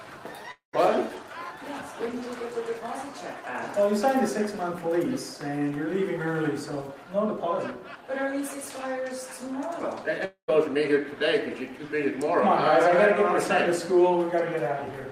your when did you get the deposit check back? Well, you signed a six-month lease, and you're leaving early, so no deposit. But our lease expires tomorrow. I those to meet here today, because you're too busy tomorrow. Come on, guys, I gotta get my son to school, we have gotta get out of here.